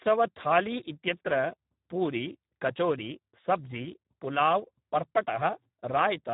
इत्यत्र पूरी कचोरी सब्जी पुलाव् पर्पटः राय्ता